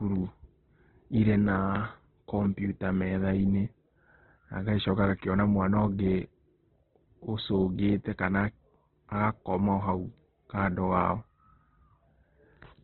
irĩ na kompiuta metha-inĩ, nangagĩcoka ngakĩona mwana ũngĩ ũcũngĩte kana agakoma o hau kando wao,